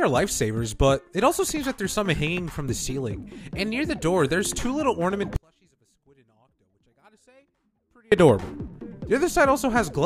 their lifesavers, but it also seems that there's some hanging from the ceiling. And near the door, there's two little ornament adorable. The other side also has gloves